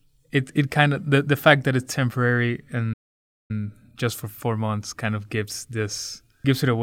it it kind of the the fact that it's temporary and just for four months kind of gives this gives it away